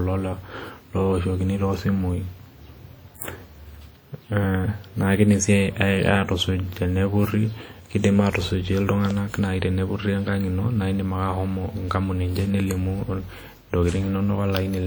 kulo ooshokini tosimu neaku kidimi aisaidia ltunganak tenepuri enkang ino na ilo ake